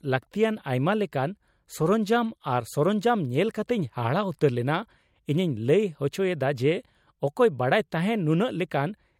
ᱞᱟᱹᱠᱛᱤᱭᱟᱱ ᱟᱭᱢᱟ ᱞᱮᱠᱟᱱ ᱥᱚᱨᱚᱧᱡᱟᱢ ᱟᱨ ᱥᱚᱨᱚᱧᱡᱟᱢ ᱧᱮᱞ ᱠᱟᱛᱮᱧ ᱦᱟᱦᱟᱲᱟᱜ ᱩᱛᱟᱹᱨ ᱞᱮᱱᱟ ᱾ ᱤᱧᱤᱧ ᱞᱟᱹᱭ ᱦᱚᱪᱚᱭᱮᱫᱟ ᱡᱮ ᱚᱠᱚᱭ ᱵᱟᱰᱟᱭ ᱛᱟᱦᱮᱸ ᱱᱩᱱᱟᱹᱜ ᱞᱮᱠᱟᱱ